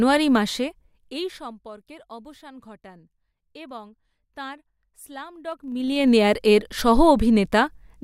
জানুয়ারি মাসে, এই সম্পর্কের অবসান ঘটান, এবং তাঁর 'স্লামডগ মিলিয়নেয়ার' এর সহ অভিনেতা